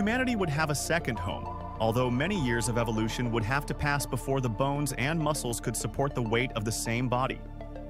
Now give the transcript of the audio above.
humanity would have a second home, although many years of evolution would have to pass before the bones and muscles could support the weight of the same body.